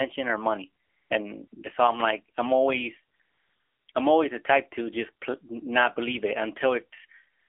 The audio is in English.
attention, or money. And so I'm like, I'm always, I'm always the type to just pl- not believe it until it's